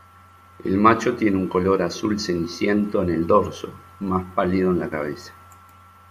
El macho tiene un color azul-ceniciento en el dorso, más pálido en la cabeza.